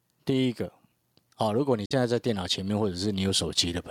第一个。好，如果你现在在电脑前面，或者是你有手机的朋